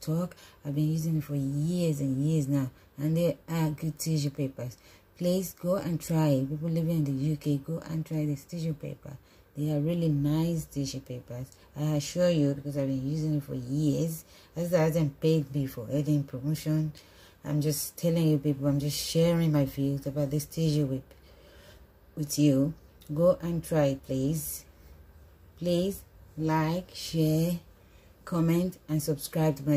stuck. I've been using it for years and years now. And they are good tissue papers. Please go and try it. People living in the UK, go and try this tissue paper. They are really nice tissue papers. I assure you, because I've been using it for years. Asda hasn't paid me for any promotion. I'm just telling you people, I'm just sharing my views about this tissue whip with you. Go and try it, please. Please like, share, comment, and subscribe to my